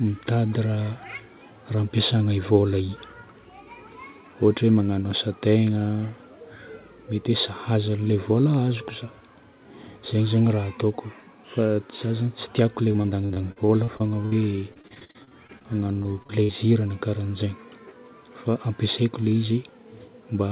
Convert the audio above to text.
mitady raha ampiasaigna vola igny. Ôhatra hoe magnano asategna mety hoe sahaza an'ilay vola azoko za. Zay zagny raha ataoko fa tsy, za zagny tsy tiako ilay mandandany vôla fôgna hoe hagnano plaisir na karan'izagny fa ampiasaiko ilay izy mba